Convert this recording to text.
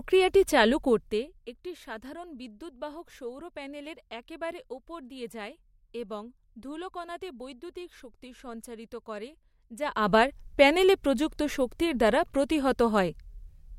প্রক্রিয়াটি চালু করতে একটি সাধারণ বিদ্যুদ্বাহক সৌর প্যানেলের একেবারে ওপর দিয়ে যায় এবং ধুলোকণাতে বৈদ্যুতিক শক্তি সঞ্চারিত করে যা আবার প্যানেলে প্রযুক্ত শক্তির দ্বারা প্রতিহত হয়।